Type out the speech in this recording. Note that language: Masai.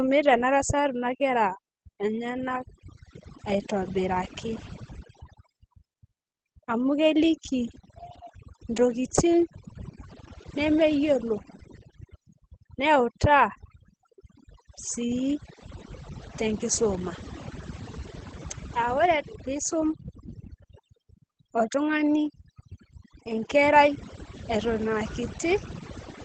ena tasat Kuna kera, enyenak aitobiraki, amu keliki ntokitin nemeyiolo neutaa sii tenkisuma. ore pee isum oltungani enkerai Eton aa kitu.